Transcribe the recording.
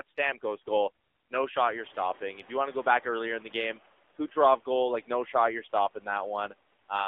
Stamkos goal, no shot you're stopping. If you want to go back earlier in the game, Kucherov goal, like no shot you're stopping that one. Um,